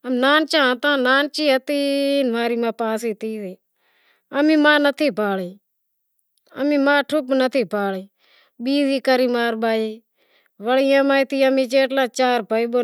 نانچی ہتی ماں ری ماسی پاسی پری امیں ماں نتھی پاڑی، بیزی کری امیں